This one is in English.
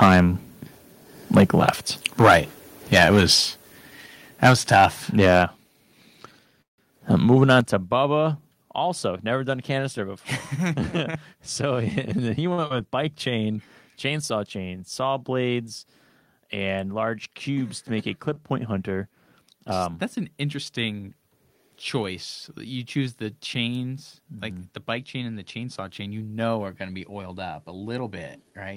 time like left. Right. Yeah, it was that was tough. Yeah. Uh, moving on to Bubba. Also, never done canister before. so he went with bike chain, chainsaw chain, saw blades, and large cubes to make a clip point hunter. Um, That's an interesting choice. You choose the chains, mm-hmm. like the bike chain and the chainsaw chain, you know are going to be oiled up a little bit, right?